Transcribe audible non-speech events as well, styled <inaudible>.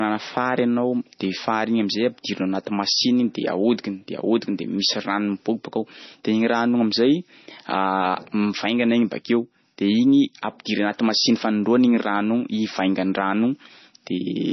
fary anao de fary igny am'zay ampidirina anaty machiny igny de ahodikiny de ahodikiny de misy rano miboaky bakao de igny rano igny am'zay <hesitation> mivaingana igny bakeo de igny ampidirina agnaty machiny fanindroany igny rano io i vaingan-drano io de